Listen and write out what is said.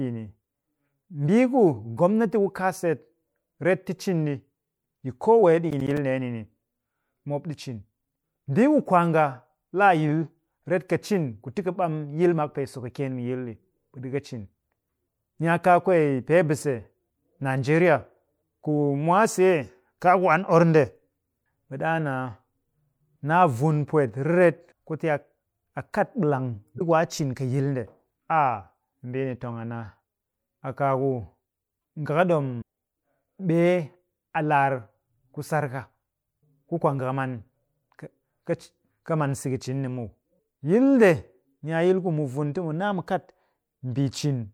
yini. Mbii ku gomnati ku kaa set ret ti cin ɗi yi koowee ɗikin yil ndeeni ni, mop ɗi cin. Mbii ku kwaanga laa yi ret ka cin ku ti ka ɓam yil mak pee so kɨkyeen mu yil ɗi, ɓe ɗika cin. Ni a kaa kwee pee bise nigeria ku mwase see, kaaku an or nde, ɓe ɗaa naa naa vun pwet riret kuti a kat ɓilang ku a cin kɨ yil nde. Ah! Mbii ni tong an a-a kaaku nga kɨ ɗom ɓee a laar ku sar ka ku kwaanga ka man k ka ka man siki cin ni muw. Yil nde, ni a yil ku mu vun ti mu naa mu kat mbii cin